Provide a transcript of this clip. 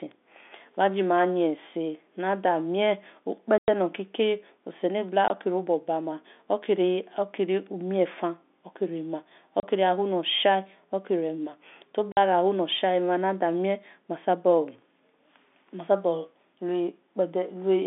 bha gima yie ese na da mie ukpe de nor kike oselobua da riobor ukiri umie fan ma-oki ria hu nor shale mam selobua ria hu nor she mu ma su bor mie